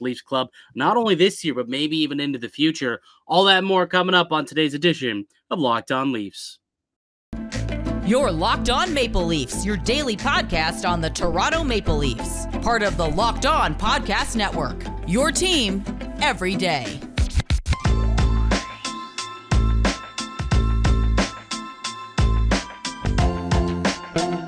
Leafs club, not only this year, but maybe even into the future. All that more coming up on today's edition of Locked On Leafs. Your Locked On Maple Leafs, your daily podcast on the Toronto Maple Leafs, part of the Locked On Podcast Network. Your team every day.